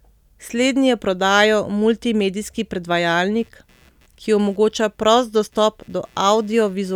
Slednji je prodajal multimedijski predvajalnik, ki omogoča prost dostop do avdiovizualnih